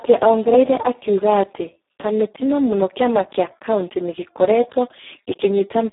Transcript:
ongereire akiuga atĩ ,Kamĩtĩ na mũno kĩama kĩa kauntĩ nĩ gĩkoretwo gĩkĩnyita